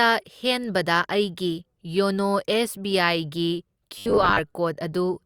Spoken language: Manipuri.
ꯍꯦꯟꯕꯗ ꯑꯩꯒꯤ ꯌꯣꯅꯣ ꯑꯦꯁ ꯕꯤ ꯑꯥꯏꯒꯤ ꯀ꯭ꯌꯨ ꯑꯥꯔ ꯀꯣꯗ ꯑꯗꯨ